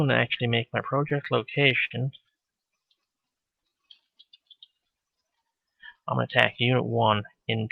going to actually make my project location. I'm going to tack unit 1